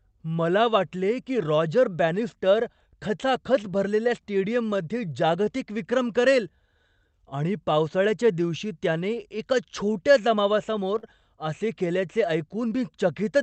मला वाटले की रॉजर बॅनिस्टर खचाखच भरलेल्या स्टेडियममध्ये जागतिक विक्रम करेल आणि पावसाळ्याच्या दिवशी त्याने एका छोट्या जमावासमोर असे केल्याचे ऐकून मी चकितच